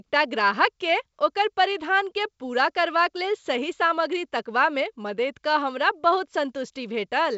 एकटा ग्राहककेँ ओकर परिधानकेँ पूरा करबाक लेल सही सामग्री तकबामे मदति कऽ हमरा बहुत सन्तुष्टि भेटल।